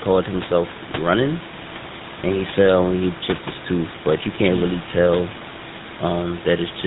called himself running, and he fell and he chipped his tooth, but you can't really mm. tell um, that it's true.